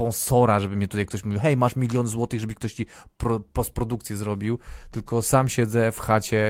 sponsora, żeby mnie tutaj ktoś mówił, hej, masz milion złotych, żeby ktoś ci pro, postprodukcję zrobił, tylko sam siedzę w chacie